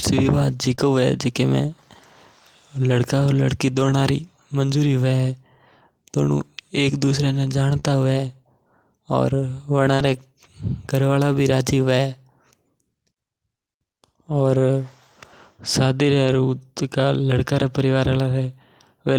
विवाह जीको हवे जिके में लड़को और लड़की दोणा री मंजूरी हवे। वणा रे घर वाला भी राजी हवे और शादी रे हारु जिका लड़का रे परिवार वाला हवे